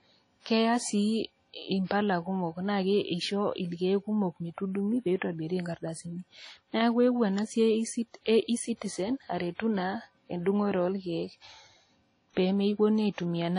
keyaa sii Impala kumok naake eisho ilkeek kumok metudungi naake, pee eitobiri inkardasini. Neaku ewuo ena siai e eCitizen aretu naa endungore oo olkeek pee mewuonuni naa aitumia